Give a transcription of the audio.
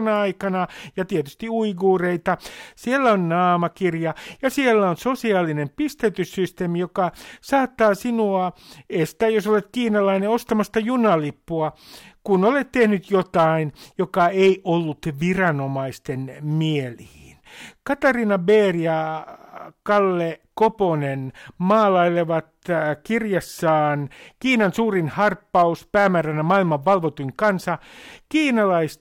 korona-aikana ja tietysti uiguureita. Siellä on naamakirja ja siellä on sosiaalinen pistetyssysteemi, joka saattaa sinua estää, jos olet kiinalainen, ostamasta junalippua, kun olet tehnyt jotain, joka ei ollut viranomaisten mieliin. Katarina Beer ja Kalle Koponen maalailevat äh, kirjassaan Kiinan suurin harppaus päämääränä maailman valvotyn kansa kiinalaista